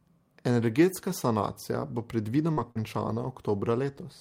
Energetska sanacija bo predvidoma končana oktobra letos.